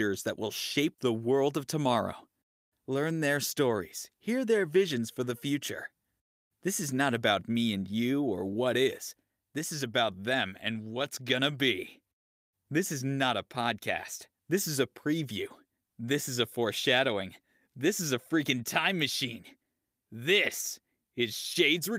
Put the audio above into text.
that will shape the world of tomorrow. Learn their stories, hear their visions for the future. This is not about me and you or what is. This is about them and what's gonna be. This is not a podcast. This is a preview. This is a foreshadowing. This is a freaking time machine. This is Shades